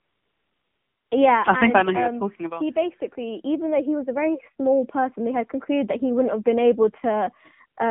Yeah, I think and, I know who um, you're talking about. He basically, even though he was a very small person, they had concluded that he wouldn't have been able to